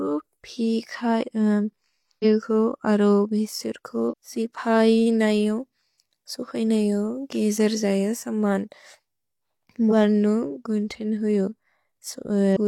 कपयकु, अरो बिसिर्कु, सि पायिनयु, सुखिनयु, गिजिर् जय सोमन् पुल्बनु गुन्तेन् हुयु।